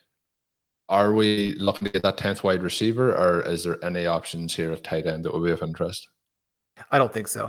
Are we looking to get that 10th wide receiver, or is there any options here at tight end that would be of interest? I don't think so.